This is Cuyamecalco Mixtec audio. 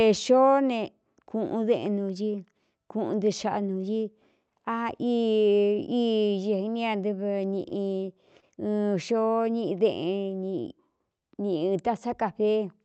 xoó ne kūꞌun déꞌn nu ɨ kuꞌun ndɨ xaꞌnu ñɨ a i ēni aɨv nꞌ ɨɨ xoó ñiꞌi deꞌn niɨta sá kafee